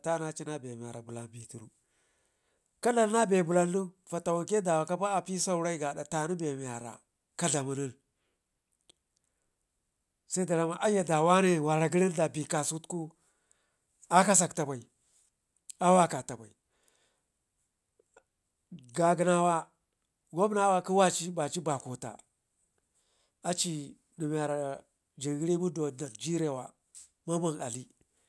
tanaci be mi blan be tunu, ka dlam na be blan nen fatawenke dawa api saurain ka da tani be mi wara ka dlama nen, se da ramma aiya da wane wara gərin da be kasuktuku a kasapta ba awakata bai gagənawa gwamnawa gəwaci bakota acii nen me wara jin gəri munduwa jərewa mamman adi,